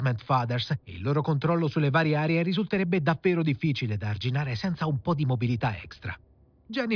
Fathers e il loro controllo sulle varie aree risulterebbe davvero difficile da arginare senza un po' di mobilità extra. Jennifer